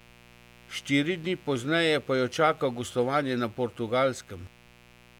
Štiri dni pozneje pa jo čaka gostovanje na Portugalskem.